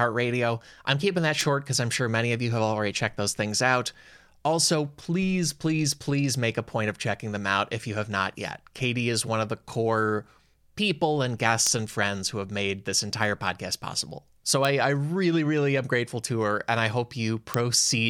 iHeartRadio. I'm keeping that short because I'm sure many of you have already checked those things out. Also, please, please, please make a point of checking them out if you have not yet. Katie is one of the core people and guests and friends who have made this entire podcast possible. So I, I, really, really am grateful to her, and I hope you proceed